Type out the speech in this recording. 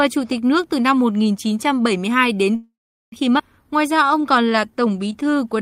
và Chủ tịch nước từ năm 1972 đến khi mất. Ngoài ra, ông còn là Tổng bí thư của